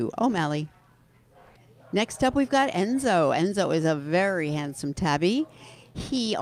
O'Malley. Next up, we've got Enzo. Enzo is a very handsome tabby. He